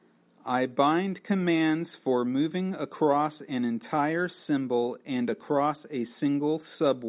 I bind commands for moving across an entire symbol and across a single subword.